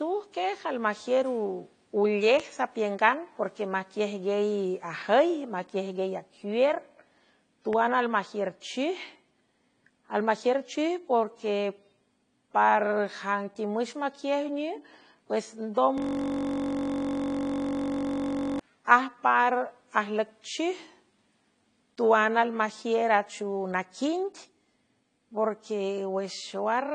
ujque almajiür ulej sapiüngan porque maquiej guiey ajüi maquiej guiey acuier tuan almajiür chij porque parjangtimüx maquiej nü pues ndom ajpar ajlücchij tuan almajiür achu naquing porque wexxow